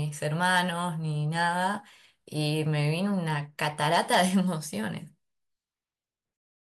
hermanos, ni nada, y me vino una catarata de emociones.